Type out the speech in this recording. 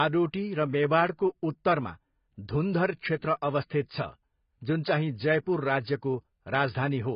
हाडोटी र मेवाडको उत्तरमा धुन्धर क्षेत्र अवस्थित छ, जुनचाहिँ जयपुर राज्यको राजधानी हो।